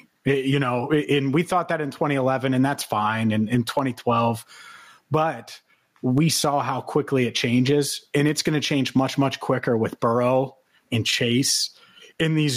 It, you know, and we thought that in 2011, and that's fine, and in 2012, but we saw how quickly it changes, and it's going to change much, much quicker with Burrow and Chase and these